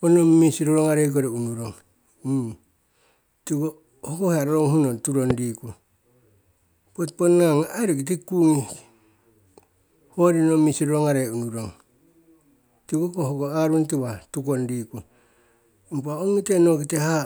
ong nong misi rorogarei kori unurong. tiko hoko hiya roroguh nong turong riku. Poti ponna ngi, ai roki tiki kugi, hoyori nong misi rorogarei unurong. Tiko hoko, hoko arung tiwa'a tukong riku, impa ongi te nokite haha'a